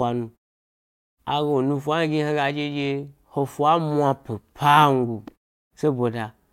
fanu. Agalo nu’ fa nɗye hega ɗye ɗye hefa mwa pi pamgota soboda